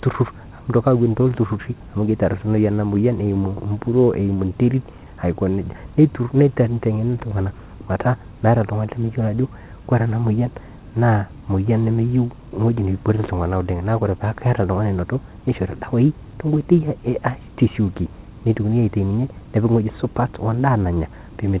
ilturrur amu ketorronono ena moyian eimu empuruo, eimu enterit aiko neija. Neiteng'eni iltung'anak metaa meeta oltung'ani lemeyiolo ajo ore ena moyian nemeyieu ewueji nebore iltung'anak oleng', neeku ore ake paa keeta oltung'ani onoto nishori ildawai, netumi aiteng'eni nepiki ewueji supat namanya, peyie meitokini